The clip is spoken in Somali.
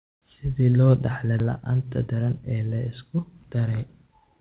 Sidee loo dhaxlaa la'aanta daran ee la isku daray?